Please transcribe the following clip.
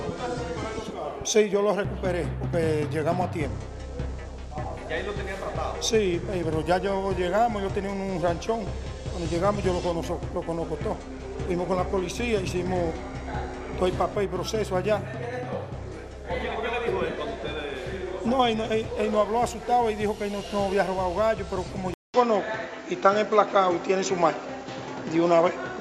Sí, yo lo recuperé porque llegamos a tiempo. ¿Y ahí lo tenían tratado? Sí, eh, pero ya yo llegamos, yo tenía un ranchón. Cuando llegamos yo lo conozco, lo conozco todo. Fuimos con la policía, hicimos todo el papel y proceso allá. No, él, él, él, nos habló asustado y dijo que no, había robado gallo, pero como yo lo conozco y están emplacados y tienen su marca, de una vez